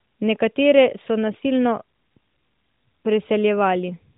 Nekatere so nasilno preseljevali.